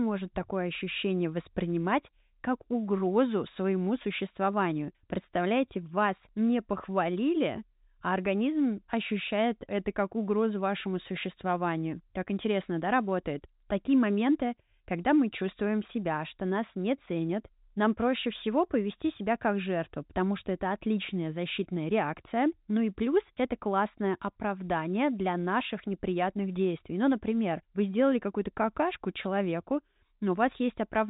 может такое ощущение воспринимать как угрозу своему существованию. Представляете, вас не похвалили, а организм ощущает это как угрозу вашему существованию. Как интересно, да, работает? Такие моменты, когда мы чувствуем себя, что нас не ценят, нам проще всего повести себя как жертву, потому что это отличная защитная реакция. Ну и плюс это классное оправдание для наших неприятных действий. Ну, например, вы сделали какую-то какашку человеку, но у вас есть